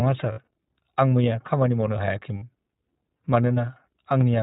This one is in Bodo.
नङा सार, आं मैया खामानि मावनो हायाखैमोन, मानोना आंनि